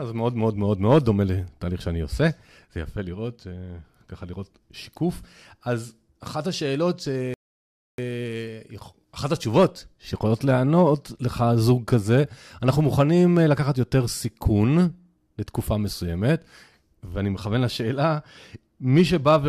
אז מאוד מאוד מאוד מאוד דומה לתהליך שאני עושה. זה יפה לראות, אה, ככה לראות שיקוף. אז אחת השאלות אה, אחת התשובות שיכולות לענות לך זוג כזה, אנחנו מוכנים אה, לקחת יותר סיכון לתקופה מסוימת, ואני מכוון לשאלה, מי שבא